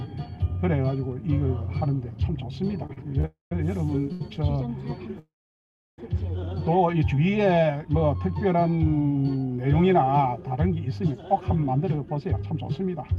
그래가지고 이걸 하는데 참 좋습니다. 여러분 저 또 이 주위에 뭐 특별한 내용이나 다른 게 있으면 꼭 한번 만들어 보세요. 참 좋습니다.